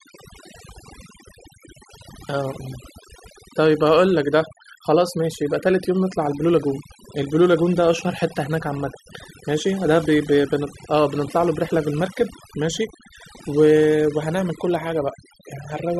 اه اه طيب هقول لك ده خلاص ماشي يبقى تالت يوم نطلع على البلو لاجون البلو لاجون ده اشهر حتة هناك عامة ماشي ده بي بي بنط... اه بنطلع له برحلة بالمركب ماشي و... وهنعمل كل حاجة بقى يعني هنروق